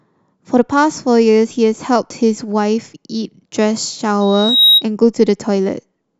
for the past four years he has helped his wife eat dress shower and go to the toilet